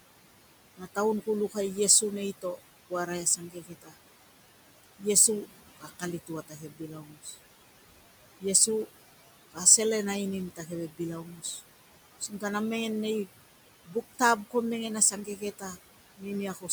na taun ku luk a iesu nei to ku arai asangeke ta iesu ka akalit ua ta keve bil aungos using kana mengen nei buk tav ko mengen asangeke ta ninia ko